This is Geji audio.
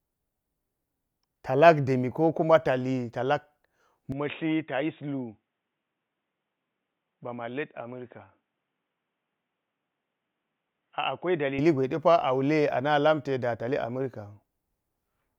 Ta lak dami kokuma tali ta – ma̱tli a yis lu ba man la̱t ama̱rka, a’ akwai dalili gwe ɗe pawe a wuli ɗe a laami tali amerika wu.